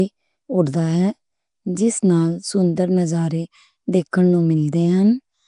اُڑدا ہے۔ جس نال سُندر نظارے دیکھݨوں مل دے ہن۔